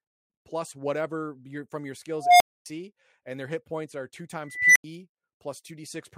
plus whatever your, from your skills SDC and their hit points are 2 times PE plus 2d6 per